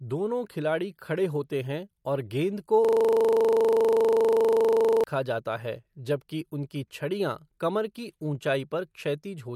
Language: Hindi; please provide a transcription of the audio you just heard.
दोनों खिलाड़ी खड़े होते हैं और गेंद को रखा जाता है जबकि उनकी छड़ियाँ कमर की ऊंचाई पर क्षैतिज